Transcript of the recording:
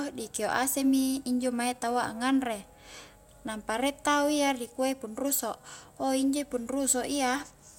di keo aseng mi injo mae taua a nganre, nampa rie tau iya di kua pung ruso, ou injo pung ruso iya